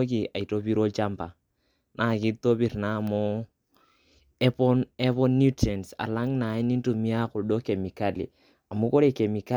aitopiro olchamba naa kitopir naa amu epon nutrients alang naa enintumia kuldo kemikali . amu re kemikali